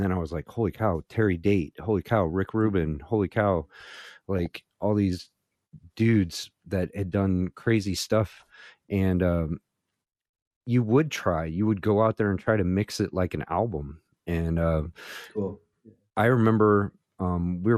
then I was like, holy cow, Terry Date, holy cow, Rick Rubin, holy cow, like all these dudes that had done crazy stuff. And um, you would try, you would go out there and try to mix it like an album. And uh, cool. I remember um, we were